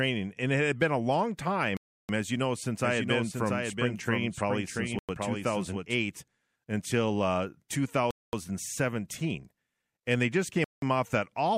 training, and it had been a long time, as you know, since I had been from spring training, probably since what, 2008 until uh, 2017. And they just came off that